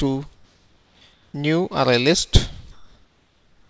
to new array list